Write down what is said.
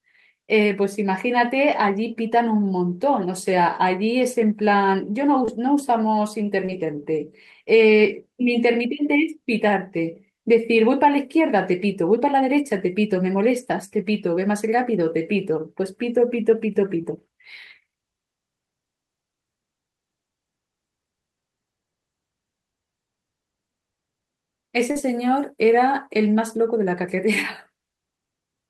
eh, pues imagínate, allí pitan un montón, o sea, allí es en plan, yo no, us- no usamos intermitente. Eh, mi intermitente es pitarte, decir, voy para la izquierda, te pito, voy para la derecha, te pito, me molestas, te pito, ve más rápido, te pito, pues pito, pito, pito, pito. Ese señor era el más loco de la carretera.